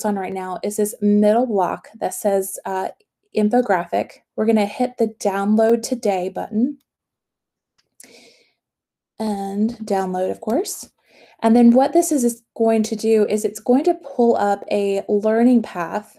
on right now is this middle block that says uh, infographic. We're going to hit the download today button and download, of course. And then what this is, going to do is it's going to pull up a learning path